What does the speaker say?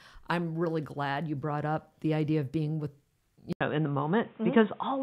I'm really glad you brought up the idea of being with you know in the moment mm-hmm. because all